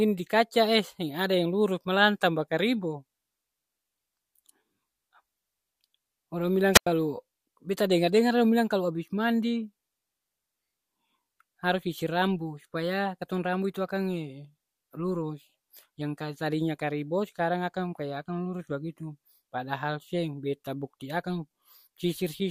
bagini di kaca eh seng ada yang lurus malahan tamba karibo. Orang bilang kalu beta dengar-dengar dong bilang kalo abis mandi harus sisir rambu, supaya katong rambu itu akang e lurus. Yang kaya tadinya karibo skarang akang kaya akang lurus bagitu. Padahal seng. Beta bukti akang, sisir